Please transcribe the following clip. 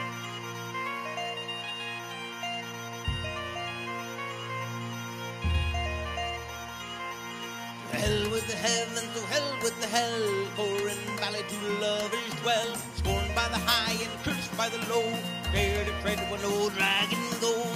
hell with the heaven, to hell with the hell. For in valley two lovers dwell, scorned by the high and cursed by the low. Dare to tread with no dragon gold,